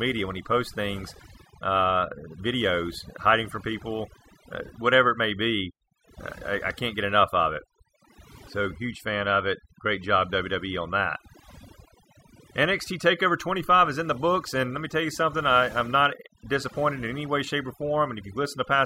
media when he posts things, uh, videos, hiding from people, uh, whatever it may be. I, I can't get enough of it. So, huge fan of it. Great job, WWE, on that. NXT TakeOver 25 is in the books, and let me tell you something, I, am not disappointed in any way, shape, or form. And if you've listened to past